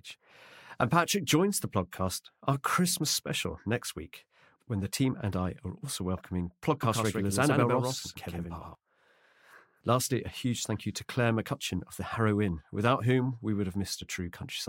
And Patrick joins the podcast, our Christmas special next week, when the team and I are also welcoming podcast regulars Annabelle Ross and Kevin Parr. Lastly, a huge thank you to Claire McCutcheon of the Harrow Inn, without whom we would have missed a true countryside